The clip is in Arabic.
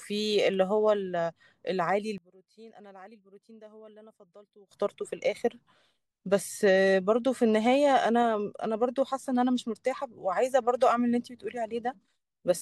وفي اللي هو ال- العالي البروتين أنا العالي البروتين ده هو اللي أنا فضلته واخترته في الآخر بس آه، برضو في النهاية أنا أنا برضو حاسة إن أنا مش مرتاحة وعايزة برضو أعمل اللي أنتي بتقولي عليه ده بس